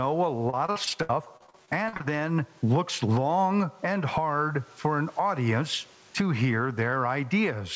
a lot of stuff and then looks long and hard for an audience to hear their ideas.